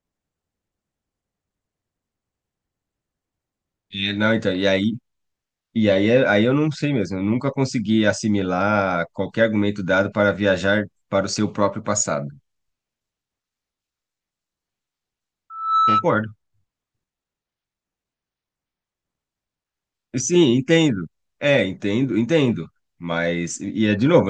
E, não, então, e aí, e aí, é- aí eu não sei mesmo. Eu nunca consegui assimilar qualquer argumento dado para viajar para o seu próprio passado. Concordo. Sim, entendo. É, entendo, entendo. Mas, e é de novo,